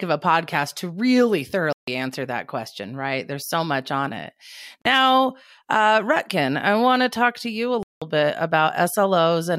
of a podcast to really thoroughly answer that question, right? There's so much on it. Now, uh, Rutkin, I want to talk to you a bit about SLOs and